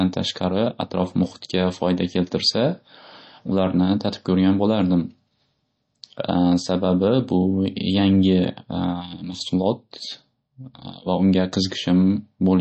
tashqari atrof muxitga foyda keltirsa ularni tatib ko'rgan bo'lardim. Sababi bu yangi mahsulot va unga qiziqishim